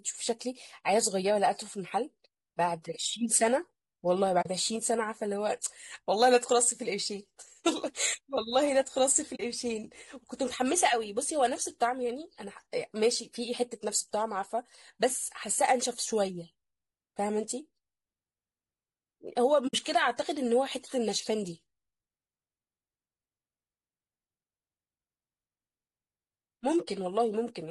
تشوفي شكلي عيال صغيره لقيته في المحل بعد 20 سنه والله بعد 20 سنه عارفه اللي هو والله لا ادخل اصرف في القرشين والله لا ادخل اصرف في القرشين كنت متحمسه قوي بصي هو نفس الطعم يعني انا ح- يعني ماشي في حته نفس الطعم عارفه بس حاساه انشف شويه فاهمه انت هو مش كده اعتقد ان هو حته النشفان دي ممكن والله ممكن